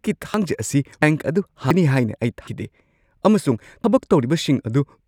ꯊꯥꯡꯖꯥ ꯑꯁꯤ ꯕꯦꯡꯛ ꯑꯗꯨ ꯍꯥꯡꯒꯅꯤ ꯍꯥꯏꯅ ꯑꯩ ꯊꯥꯖꯈꯤꯗꯦ ꯑꯃꯁꯨꯡ ꯊꯕꯛ ꯇꯧꯔꯤꯕꯁꯤꯡ ꯑꯗꯨ